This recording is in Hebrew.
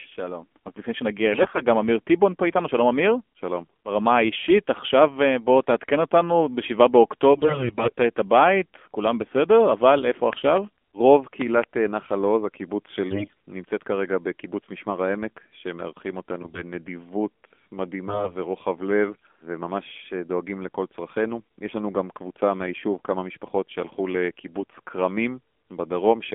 שלום. אז לפני שנגיע אליך, גם אמיר טיבון פה איתנו. שלום אמיר. שלום. ברמה האישית, עכשיו אה, בוא תעדכן אותנו, ב-7 באוקטובר איבדת את הבית, כולם בסדר, אבל איפה עכשיו? רוב קהילת אה, נחל עוז, הקיבוץ שלי, נמצאת כרגע בקיבוץ משמר העמק, שמארחים אותנו בנדיבות מדהימה ורוחב לב, וממש אה, דואגים לכל צרכינו. יש לנו גם קבוצה מהיישוב, כמה משפחות שהלכו לקיבוץ כרמים, בדרום,